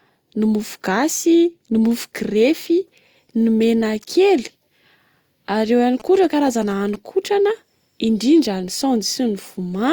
ny mofo gasy, ny mofo grefy, ny menakely. Ary eo ihany koa ireo karazana anikotrana indrindra ny saonjo sy ny vomanga.